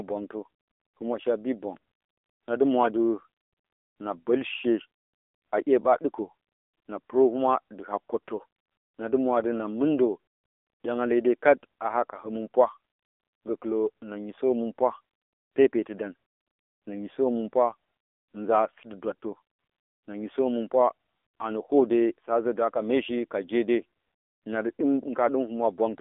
bwangtə, humwa shi a bi bwang, na dɨ mwa di, na bəlshe a 'ye ɓaa ɗɨkə, na pɨrə humwa dɨ ha kwottə nadi mwadi na mɨndə ɗyanga leede hakat, a haka həmɨnpwa, gəkɨlə na nyisə həmɨnpwa, pepetɨdan, na nyiso həmɨnpwa nzaa sɨtɨ dwattə, na nyisə həmɨnpwa anə hwode, sa zə dɨ haka meeshi ka je de, nadɨ, hɨn ka ɗɨm humwa bwangtə.